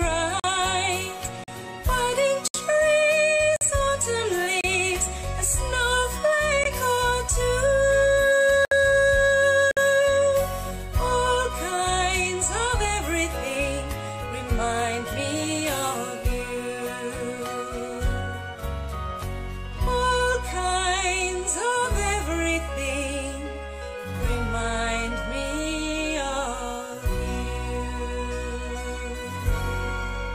write, budding trees, autumn leaves, a snowflake or two. All kinds of everything remind me of